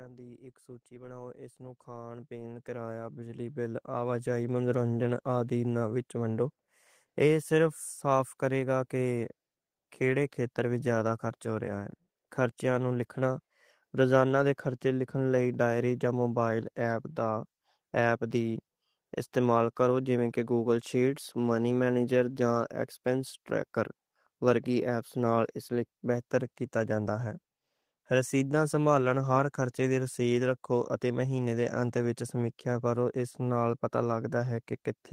رسیداں سنبھالو۔ ہر خرچے دی رسید رکھو اتے مہینے دے انت وچ سمیکھیہ کرو۔ اس نال پتہ لگے گا کہ کتھے